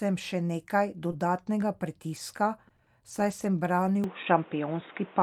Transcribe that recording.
sem še nekaj dodatnega pritiska, saj sem branil šampionski pas.